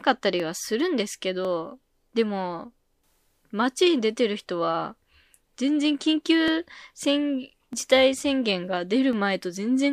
かったりはするんですけど、でも、街に出てる人は、全然緊急宣事態宣言が出る前と全然